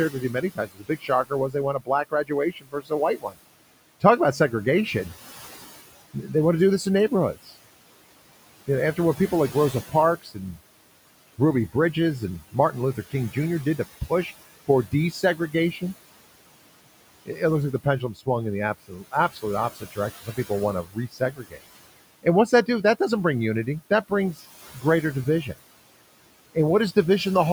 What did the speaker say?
shared with you many times, but the big shocker was they want a black graduation versus a white one. Talk about segregation. They want to do this in neighborhoods. You know, after what people like Rosa Parks and Ruby Bridges and Martin Luther King Jr. did to push for desegregation? It looks like the pendulum swung in the absolute, absolute opposite direction. Some people want to resegregate. And what's that do? That doesn't bring unity. That brings greater division. And what is division the